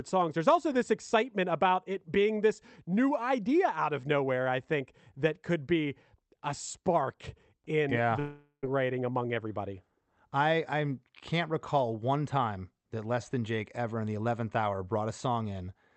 songs. There's also this excitement about it being this new idea out of nowhere, I think, that could be a spark in yeah. the songwriting among everybody. I I can't recall one time that Less Than Jake ever in the eleventh hour brought a song in